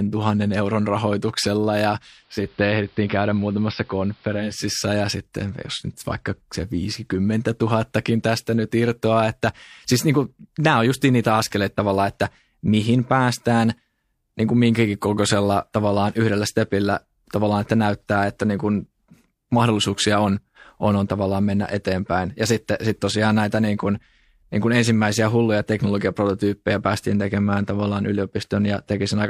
5000 äh, euron rahoituksella ja sitten ehdittiin käydä muutamassa konferenssissa ja sitten jos nyt vaikka se 50 000 tästä nyt irtoaa, että siis niin kuin, nämä on just niitä askeleita tavallaan, että mihin päästään niin kuin minkäkin kokoisella tavallaan yhdellä stepillä tavallaan, että näyttää, että niin kuin mahdollisuuksia on – on, on tavallaan mennä eteenpäin. Ja sitten sit tosiaan näitä niin kuin, niin kuin ensimmäisiä hulluja teknologiaprototyyppejä päästiin tekemään tavallaan yliopiston ja teki sen aika